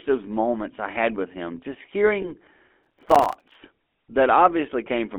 those moments I had with him, just hearing thoughts that obviously came from